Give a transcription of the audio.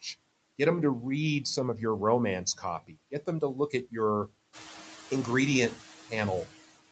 get them to read some of your romance copy, get them to look at your ingredient panel,